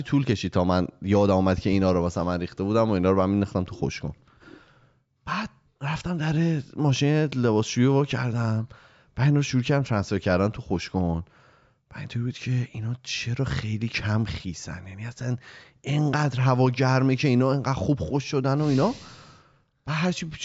طول کشید تا من یاد آمد که اینا رو واسه من ریخته بودم و اینا رو من نختم تو خوش کن بعد رفتم در ماشین لباسشویی رو کردم بعد اینا رو شروع کردم ترانسفر کردن تو خوش کن بعد اینطوری بود که اینا چرا خیلی کم خیسن یعنی اصلا اینقدر هوا گرمه که اینا اینقدر خوب خوش شدن و اینا و هرچی پیش